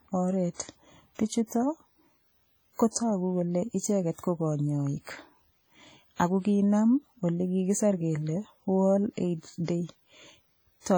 oret bichuto kotoku kole icheget ko konyoik ako kinam ole kikiser kele world aids day